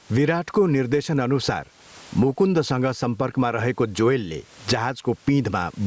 विराटको निर्देशनअनुसार मुकुन्दसँग सम्पर्कमा रहेको जोएलले जहाजको पिँधमा